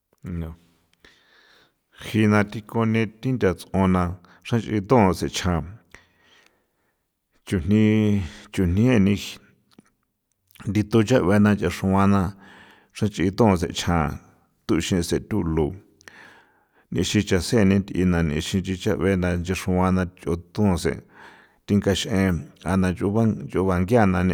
jina thi chujni chujni jeeni dithu chuena thu xruana xran nchi thu sen chuan thuxen see thulo nixi chasen ni ntꞌina nixi chincha bee'na chixrua na ncho thosen thingaxen jꞌana yuu ban yuu bangiana